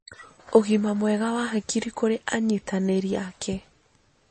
ũgima mwega wa hakiri kũrĩ anyitanĩri ake.